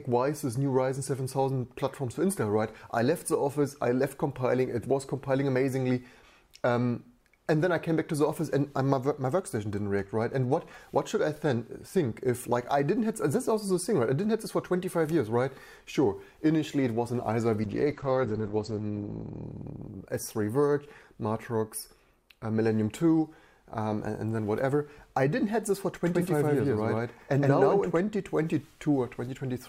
Why is this new Ryzen 7000 platform so instable, right? I left the office, I left compiling, it was compiling amazingly. Um, and then I came back to the office and uh, my, my workstation didn't react right. And what what should I then think if like I didn't have this is also the thing right? I didn't have this for 25 years, right? Sure, initially it was an ISA VGA card, then it was an S3 ViRGE, Matrox, uh, Millennium 2. Um, and, and, then whatever. I didn't had this for 25 years, right? And now in 2022 or 2023,